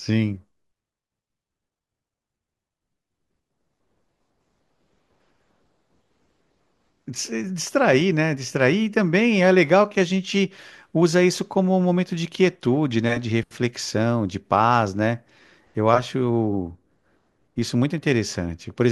Sim. dis- eh, distrair, né? Distrair e também é legal que a gente usa isso como um momento de quietude, né? De reflexão, de paz, né? Eu acho isso muito interessante. Por